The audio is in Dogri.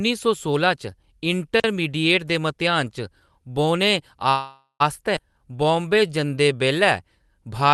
सौ सोलां च इंटरमीडिएट दे मतेआन च बौह्‌‌‌ने आस्तै बॉम्बे जंदे बेल्लै, भावे